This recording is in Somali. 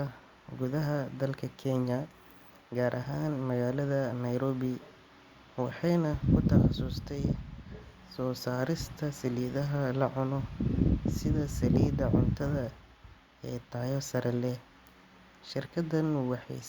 gudaha dalka Kenya, gaar ahaan magaalada Nairobi, waxayna ku takhasustay soo saarista saliidaha la cuno sida saliidda cuntada ee tayo sare leh. Shirkaddan waxay